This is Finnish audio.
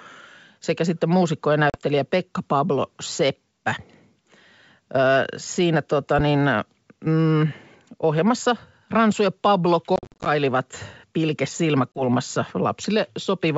sekä sitten muusikko ja näyttelijä Pekka Pablo Seppä. Siinä tota niin, mm, ohjelmassa Ransu ja Pablo kokkailivat pilke silmäkulmassa lapsille sopivaan